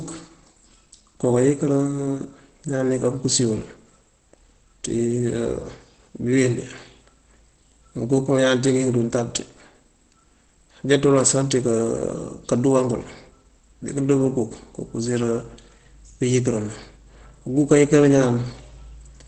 oko kayinkër iñaani káankúsëwul ţi uwewi. Uguk uwi iñaan ţinjëëwul ţi untamb ţi aja ţíi uloŋ sá ţi kaandúwaakul, bikënduwukuk ukusir pëyinkërun. Uguk kayinkërin iñaan